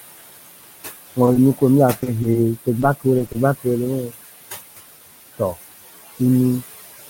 ngo yomikuyo mizangate eeh tegba kiwo tegba kiwo lemo o tɔ imi